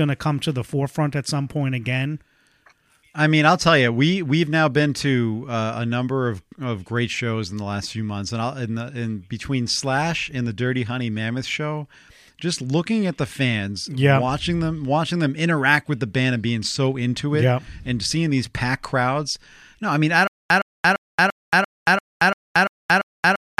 going to come to the forefront at some point again? I mean, I'll tell you, we we've now been to uh, a number of, of great shows in the last few months, and I'll, in, the, in between Slash and the Dirty Honey Mammoth show, just looking at the fans, yeah. watching them watching them interact with the band and being so into it, yeah. and seeing these packed crowds. No, I mean I